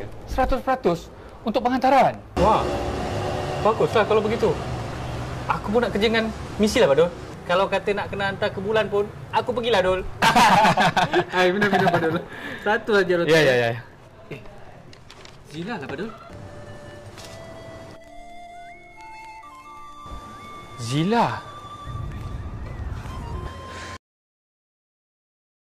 100% untuk penghantaran. Wah, baguslah kalau begitu. Aku pun nak kerja dengan misi lah, Badul. Kalau kata nak kena hantar ke bulan pun, aku pergilah, Dol. Hahaha. benar-benar, Badul. Satu aja, Dol. Ya, ya, ya. Eh, Zila lah, Badul. Zila